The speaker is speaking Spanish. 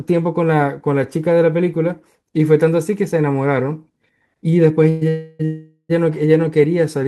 tiempo con la, con la chica de la película y fue tanto así que se enamoraron. Y después ella ya no, ella no quería